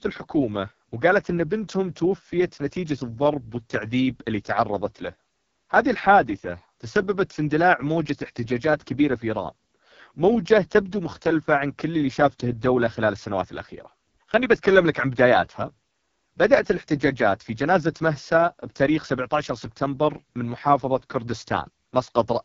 الحكومة وقالت أن بنتهم توفيت نتيجة الضرب والتعذيب اللي تعرضت له هذه الحادثة تسببت في اندلاع موجة احتجاجات كبيرة في إيران موجة تبدو مختلفة عن كل اللي شافته الدولة خلال السنوات الأخيرة خليني بتكلم لك عن بداياتها بدأت الاحتجاجات في جنازة مهسا بتاريخ 17 سبتمبر من محافظة كردستان مسقط